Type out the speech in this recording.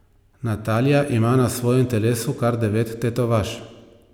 Natalija ima na svojem telesu kar devet tetovaž.